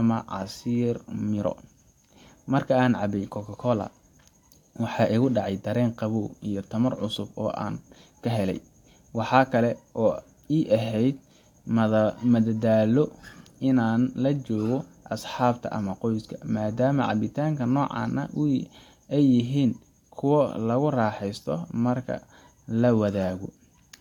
ama casiir miro. Marka aan cabay Coca-Cola, waxa igu dhacay dareen qabow iyo tamar cusub oo aan ka helay. Waxa kale oo ii ahayd madadaalo in aan la joogo asxaabta ama qoyska, maadaama cabitaanada noocan ah ay yihiin kuwo lagu raaxeysto marka la wadaago.